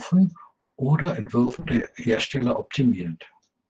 oder Entwürfe der Hersteller optimiert.